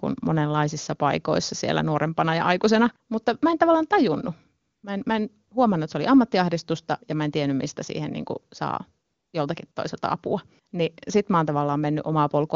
kuin monenlaisissa paikoissa siellä nuorempana ja aikuisena, mutta mä en tavallaan tajunnut. Mä en, mä en huomannut, että se oli ammattiahdistusta ja mä en tiennyt, mistä siihen niin kuin saa joltakin toiselta apua. Niin sit mä oon tavallaan mennyt omaa polkuani,